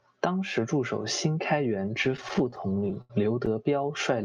当时驻守新开园之副统领刘德杓率